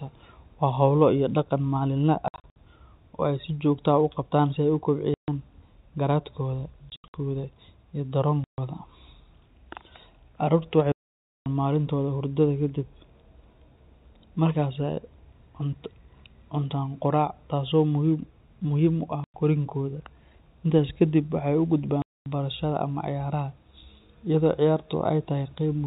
waa hawlo iyo dhaqan maalinle ah oo ay si joogto ah u qabtaan si ay u kobciyaan garaadkooda, jirkooda, iyo dareenkooda. Carruurtu waxay maalintooda hurdada ka dib, markaasay cuntaan quraac, taasoo muhiim u ah korriinkooda. Intaas kadib, waxay u gudbaan waxbarashada ama ciyaaraha, iyadoo ciyaartu ay tahay qayb